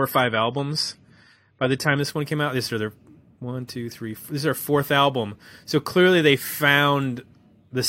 or five albums by the time this one came out. This is their one, two, three. Four, this is their fourth album. So clearly they found the